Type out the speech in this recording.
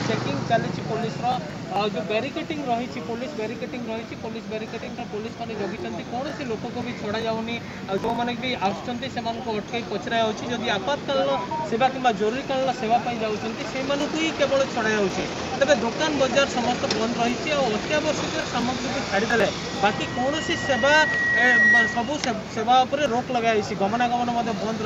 checking चली police जो बारिकेटिंग रही पुलिस बारिकेटिंग रही पुलिस बारिकेटिंग पुलिस मैंने जगी कौन से लोक को भी छड़ा जाऊनि जो मैंने भी आसुँच से अटक पचरा जदि आपातकालीन सेवा कि जरूरकालीन सेवाई जाऊँगी को ही केवल छड़ा जाए तेज दोकान बजार समस्त बंद रही है अत्यावश्यक सामग्री को छाड़देले बाकी कौन सी सेवा सब सेवा उप रोक लगे गमनागमन बंद